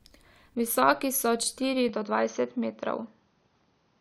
Visoki so od štiri do dvajset metrov.